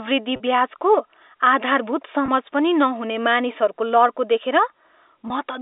ब्याजको आधारभूत समझ पनि नहुने मानिसहरूको लर्को देखेर म त